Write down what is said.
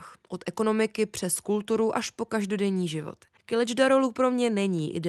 od ekonomiky přes kulturu až po každodenní život. Kileč Darolu pro mě není